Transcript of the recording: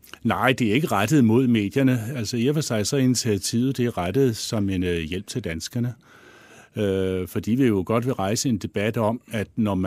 Nej, det er ikke rettet mod medierne. Altså i og for sig så initiativet det er rettet som en øh, hjælp til danskerne. Øh, fordi vi jo godt vil rejse en debat om, at når